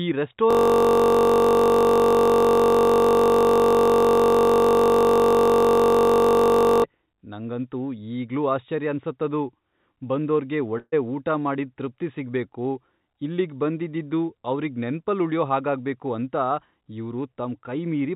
ಈ ರೆಸ್ಟೋರಂಟ್ ನಂಗಂತೂ ಈಗ್ಲೂ ಆಶ್ಚರ್ಯ ಅನ್ಸತ್ತದು. ಬಂದೋರ್ಗೆ ಒಳ್ಳೆ ಊಟ ಮಾಡಿದ್ ತೃಪ್ತಿ ಸಿಗ್ಬೇಕು, ಇಲ್ಲಿಗ್ ಬಂದಿದ್ದಿದ್ದು ಅವ್ರಿಗ್ ನೆನ್ಪಲ್ಲ್ ಉಳ್ಯೋ ಹಾಗಾಗ್ಬೇಕು ಅಂತ ಇವ್ರು ತಮ್ ಕೈಮೀರಿ